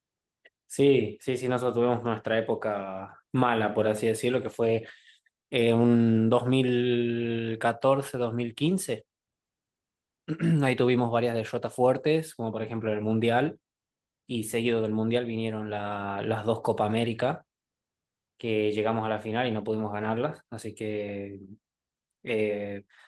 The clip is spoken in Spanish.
Sí, sí, sí, nosotros tuvimos nuestra época mala, por así decirlo, que fue eh, un dos mil catorce, dos mil quince. Ahí tuvimos varias derrotas fuertes, como por ejemplo el Mundial, y seguido del Mundial vinieron la- las dos Copa América, que llegamos a la final y no pudimos ganarlas, así que eh,